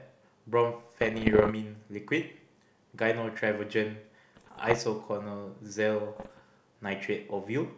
Brompheniramine Liquid Gyno Travogen Isoconazole Nitrate Ovule